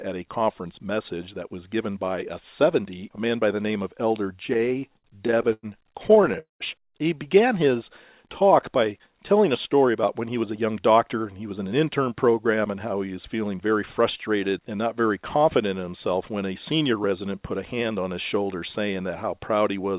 at a conference message that was given by a 70, a man by the name of Elder J. Devn Cornish. He began his talk by telling a story about when he was a young doctor and he was in an intern program and how he was feeling very frustrated and not very confident in himself when a senior resident put a hand on his shoulder saying that how proud he was